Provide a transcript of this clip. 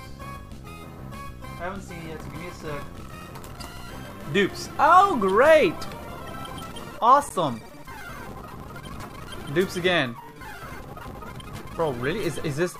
I haven't seen it yet, so give me a sec. Dupes. Oh, great! Awesome. Dupes again. Bro, really? Is, is this